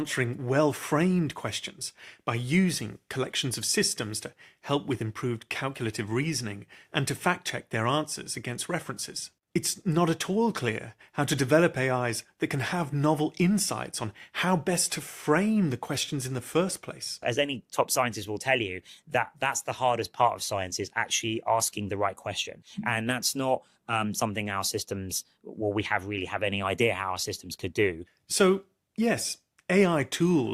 answering well framed questions by using collections of systems to help with improved calculative reasoning and to fact check their answers against references. It's not at all clear how to develop AIs that can have novel insights on how best to frame the questions in the first place. As any top scientist will tell you, that that's the hardest part of science is actually asking the right question. And that's not um, something our systems, well, we have really have any idea how our systems could do. So, yes, AI tools